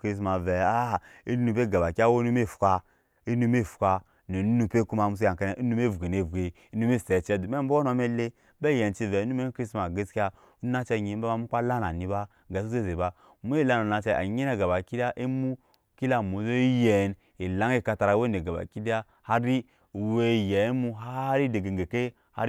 ochrisma vɛ aa onumpe gabakdya we onume fwa enume fwa onum pe koma muso ya ke ne we onume vɛne vei onume se oce domi ombɔ bɔno mele be yeci vɛ onume chriisma kaskiya oonacɛ nyi eba ma mukpci onacɛ nyi eba ma mukpa la nani ba ove so zeze ba mye la no ona ɛ anyine ka ba kidaga emu kila mu ze yen ela ekatara weda gabakidaya ela ekakara weda gabakida ya habi we yen mu hari dege geke hari